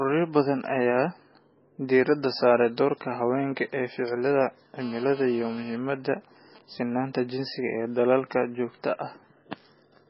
Ururo badan ayaa diirada saaraya doorka haweenka ee ficilka cimilada iyo muhiimada sinnaanta jinsiga ee dadaalka joogtada ah.